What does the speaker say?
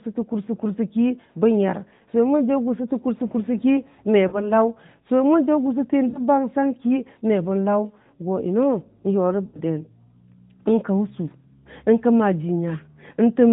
gʊsʊ tə kʊrsə kʊrse ki bən yar, sʊwe mo bən jaʊ gʊsʊtə kursə kursəki me laʊ, suwe mo bən jaʊ gʊsʊtə bangsang ki me bən laʊ go yʊnoo, nyʊrəba dən, nkaʊ sʊʊ, n kəma jii nya n təm